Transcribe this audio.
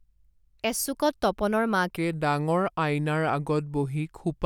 এচুকত তপনৰ মাকে ডাঙৰ আয়নাৰ আগত বহি খোপা